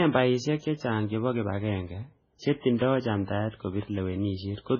Membaek chechang chebo kibagenge, che tindo chamdaet kobir lewenisiet ko